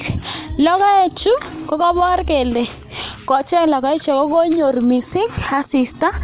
logoek, chu kokabor kele kochang' logoek akokonyor missing asista